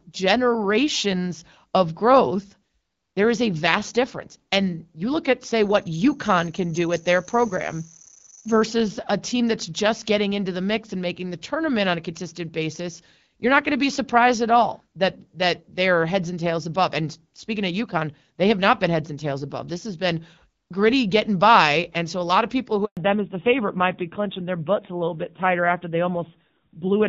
generations of growth, there is a vast difference. And you look at, say, what UConn can do with their program versus a team that's just getting into the mix and making the tournament on a consistent basis you're not going to be surprised at all that that they are heads and tails above. And speaking of UConn, they have not been heads and tails above. This has been gritty getting by, and so a lot of people who had them as the favorite might be clenching their butts a little bit tighter after they almost blew it